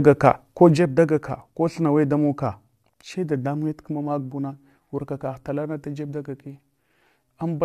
dagaka kojeb dagaka, ko thunawe damogka she dadamunye tukmabuna, wurka kagh tala jeb dagaki,